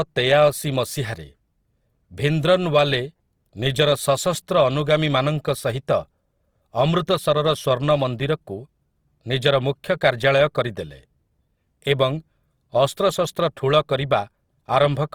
ତେୟାଅଶୀ ମସିହାରେ, ଭିନ୍ଦ୍ରନ୍‌ଓ୍ୱାଲେ ନିଜର ସଶସ୍ତ୍ର ଅନୁଗାମୀମାନଙ୍କ ସହିତ ଅମୃତସରର ସ୍ୱର୍ଣ୍ଣ ମନ୍ଦିରକୁ ନିଜର ମୁଖ୍ୟ କାର୍ଯ୍ୟାଳୟ କରିଦେଲେ, ଏବଂ ଅସ୍ତ୍ରଶସ୍ତ୍ର ଠୁଳ କରିବା ଆରମ୍ଭ